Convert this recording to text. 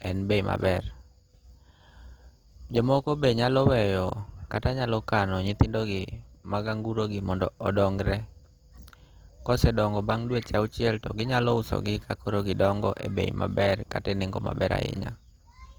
en bei maber. Jomoko be nyalo weyo kata nyalo kano nyithindo gi mag anguro gi mondo odongre. Kosedongo bang' dweche auchiel to ginyalo uso gi kakoro gidongo e bei maber kata e nengo maber ahinya.